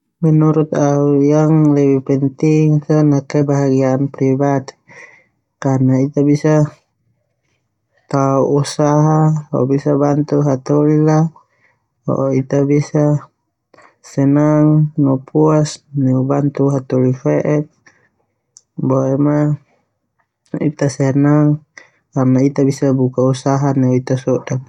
Merut au yang lebih penting kebahagiaan peribadi karena ita bisa tao usaha ho bisa bantu hataholi la ho ita bisa puas no senang neu bantu hataholi bauk.